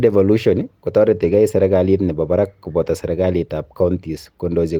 devolution ,kotoretigei serikalit nebo barak koboto serikalitab counties kondochi